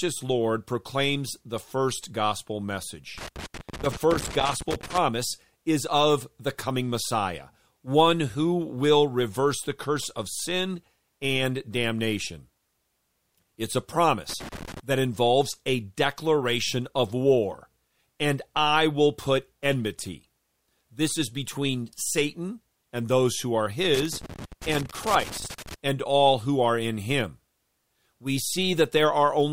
Lord proclaims the first gospel message the first gospel promise is of the coming Messiah, one who will reverse the curse of sin and damnation. It's a promise that involves a declaration of war, and I will put enmity. This is between Satan and those who are his, and Christ and all who are in him. We see that there are only